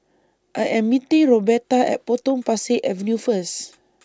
I Am meeting Roberta At Potong Pasir Avenue First